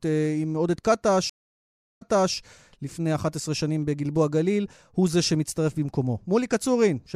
אה, עם עודד קטש לפני 11 שנים בגלבוע גליל, הוא זה שמצטרף במקומו. מולי קצורין,